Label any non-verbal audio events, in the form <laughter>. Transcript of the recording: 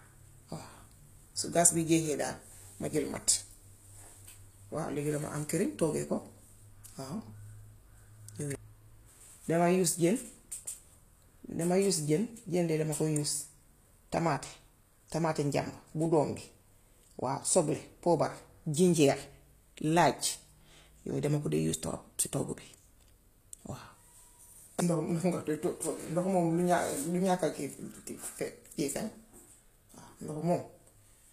waaw. Su gaas bi jeehee daal, ma jël matt, waaw léegi-lee am am kërin toggee ko, waaw. <unintelligible> damay use jën damay use jën jën de dama koy use. Tamaate, tamaate njamb, bu doom bi, waaw soble, poobar, jiñjeer, laaj. Yooy dama ko dee use torob ci togg bi, waaw. Ndox <unintelligible> ndox moom du ñaa du ñaatal kii bi <hesitation> <unintelligible> ndox moom